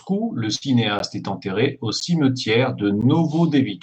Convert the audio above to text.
Moscou, le cinéaste est enterré au cimetière de Novodevitchi.